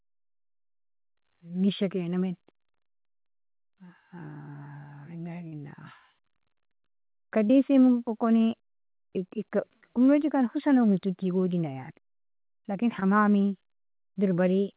misha kenamen minga iigina? Kadisi mugi koni ika ika kulojikani hussan no'gin tul tigojina yani, لكن hamami, dirbadi,